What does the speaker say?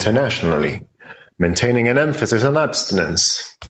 internationally, maintaining an emphasis on abstinence.